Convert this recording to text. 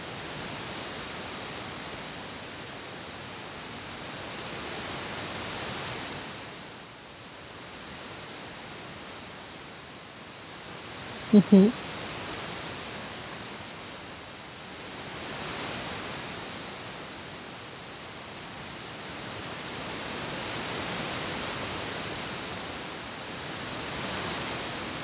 Ujú.